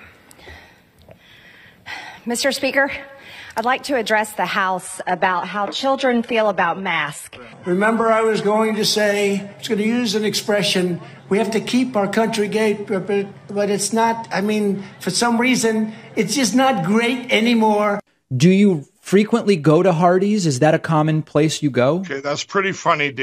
Mr. Speaker, I'd like to address the House about how children feel about masks. Remember, I was going to say, I was going to use an expression, we have to keep our country gay, but, but it's not, I mean, for some reason, it's just not great anymore. Do you frequently go to Hardee's? Is that a common place you go? Okay, that's pretty funny,